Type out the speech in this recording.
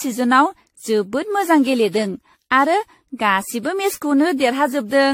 सिजनआव जोबोद मोजां गेलेदों आरो गासिबो मेचखौनो देरहाजोबदों।